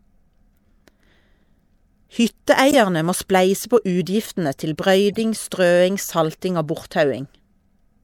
Hytteeierne må spleise på utgiftene til brøyting, strøing, salting og borttauing.